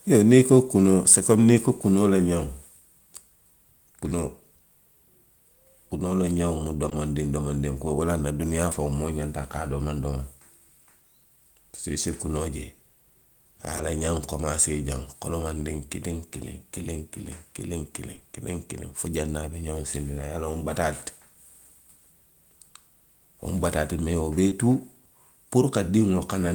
Niŋ i ko kuno se komi niŋ i ko kunoo la ňeŋo. Kunoo; kunoo la ňeŋo mu domondiŋ domondiŋ kuu le ti. Wo laŋ na duniyaa faŋo moolu ye ka i la haajoo doomaŋ doomaŋ ne. I si si kunoo je, a ye a la ňeŋ komaase jaŋ. kolomandiŋ kiliŋ kiliŋ, kiliŋ, kiliŋ, kiliŋ, kiliŋ kiliŋ, kiliŋ fo janniŋ a be a la ňeŋ siindi la, i ye a loŋ wo mu bataa le ti. Wo mu bataa le ti. Bari wo bee tuu puru ka diŋolu kanandi